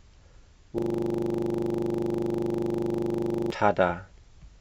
Fritada